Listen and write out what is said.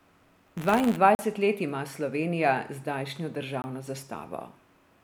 Dvaindvajset let ima Slovenija zdajšnjo državno zastavo.